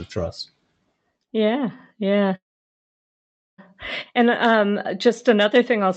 of trust yeah yeah and um, just another thing i'll